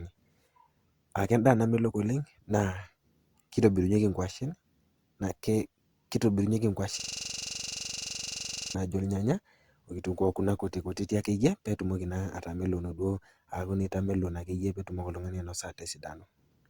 Aake endaa namelok oleng', naa keitobirunyeki inkwashen naijo ilnyanya kuna kutikutik ake siiyie naijo eitamelon naakeyie pee eitamelon peitoki naake siiyie asidanu.